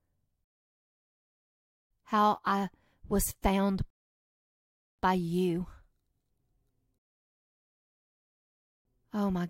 how I was found by you. Oh my